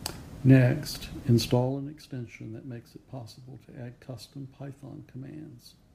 Next, install an extension that makes it possible to add custom Python commands.